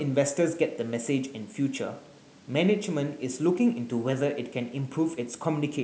investors get the message in future management is looking into whether it can improve its